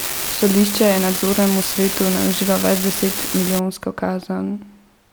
Sodišče je nadzornemu svetu naložilo več deset milijonsko kazen.